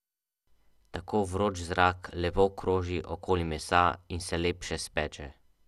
Tako vroč zrak lepo kroži okoli mesa in se lepše speče.